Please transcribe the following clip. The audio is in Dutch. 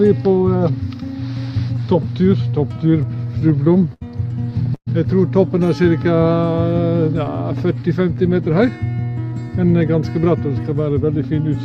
vi på eh, topptur, topptur Frublom. Jag tror toppen är cirka eh, ja, 40-50 meter hög. En eh, ganska bratt och det ska vara väldigt fin